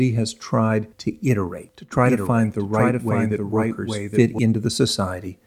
has tried to iterate, to try to find the right way that workers fit into the society